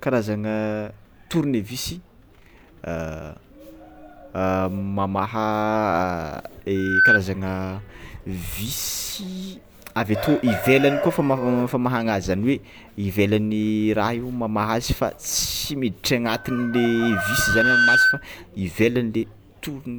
karazana tornevisy mamaha karazagna visy avy atô ivelany koa fama- famahana azy zany hoe ivelan'ny raha io mamaha azy fa tsy miditra agnatinle visy zay anao mamaha fa ivelanle